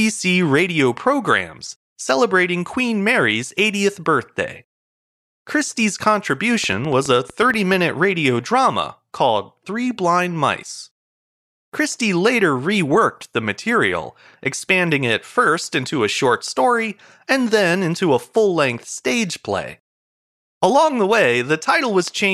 BBC radio programs celebrating Queen Mary's 80th birthday. Christie's contribution was a 30 minute radio drama called Three Blind Mice. Christie later reworked the material, expanding it first into a short story and then into a full length stage play. Along the way, the title was changed